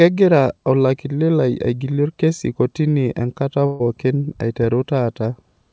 Ekegira olakili lai aigilie olkesi kotini enkata pookin aiteru taata.